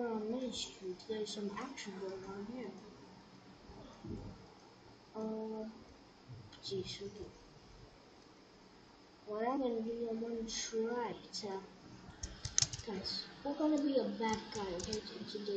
on many streets, there's some action going on here. Uh, geez, okay. What I'm gonna do, I'm gonna try to guys, we're gonna be a bad guy, okay, in today's